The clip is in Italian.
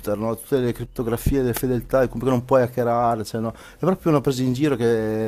no? Tutte le criptografie delle fedeltà, il computer non puoi hackerare, cioè, no? È proprio una presa in giro che-